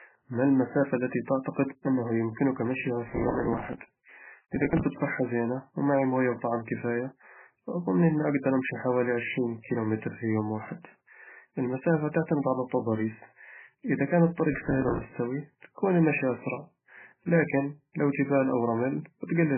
ما المسافة التي تعتقد أنه يمكنك مشيها في يوم واحد؟ إذا كنت بصحة زينة ومعي موية وطعام كفاية، أظن اني أقدر أمشي حوالي عشرين كيلومتر في يوم واحد المسافة تعتمد على التضاريس؛ إذا كان الطريق سهل ومستوٍ، تكون المشي أسرع، لكن لو جبال أو رمل، بتقل